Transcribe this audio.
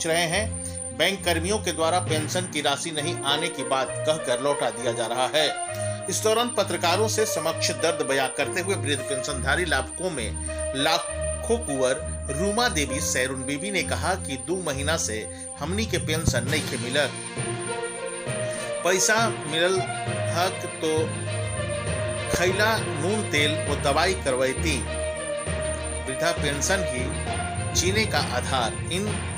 रहे हैं बैंक कर्मियों के द्वारा पेंशन की राशि नहीं आने की बात कहकर लौटा दिया जा रहा है इस दौरान पत्रकारों से समक्ष दर्द बयां करते हुए वृद्ध पेंशनधारी लाभकों में लाखों कुंवर रूमा देवी सैरुन बीबी ने कहा कि दो महीना से हमनी के पेंशन नहीं के मिलत पैसा मिलल हक तो खैला नून तेल वो दवाई करवाती वृद्धा पेंशन ही जीने का आधार इन